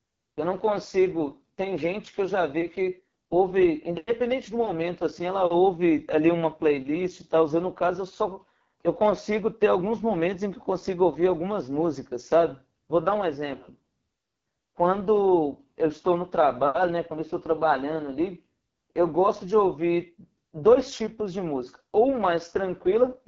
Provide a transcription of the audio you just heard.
Eu não consigo. Tem gente que eu já vi que ouve, independente do momento, assim, ela ouve ali uma playlist e tal. Eu, no caso, eu só eu consigo ter alguns momentos em que eu consigo ouvir algumas músicas, sabe? Vou dar um exemplo quando eu estou no trabalho, né? Quando eu estou trabalhando ali, eu gosto de ouvir dois tipos de música. Ou mais tranquila,